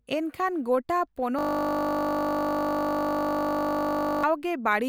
ᱮᱱᱠᱷᱟᱱ ᱜᱚᱴᱟ ᱯᱚᱱᱚᱛ ᱡᱟᱣᱜᱮ